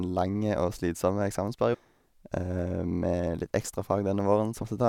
lang og slitsom eksamensperiode, med litt ekstrafag denne våren som måtte ta.